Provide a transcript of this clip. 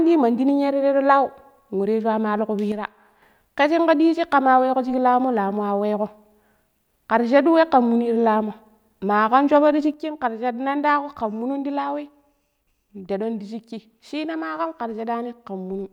mandi ninyai ta tado lau ware jua malo ku piira ƙe shinƙe ɗiiji kema weko shik lawumo lawumo a weƙom kara shadu we ƙan muni ti lawummo makan shoopa ti shikim ƙara shadu landa ƙo kan munun ti lawi ɗeɗon ti shikki shina ma kam kara shadani ƙan munun